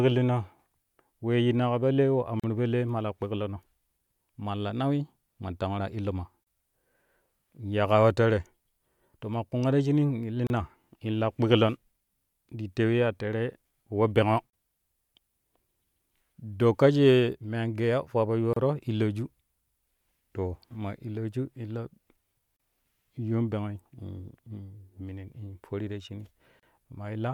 kpikilino wee yinna ka po lee we amru po lee ma lakpikillino man la nawi man tang waraa illoma ya kaa we tere to maa kunga ta shinii in illina in la kpiklon in ti tewi ya tere we bengo dokaju ye me an gaiya fuwaa yooro illoju to maa illoju illo yuun benjoi in in minin in fori ta shunii man illaa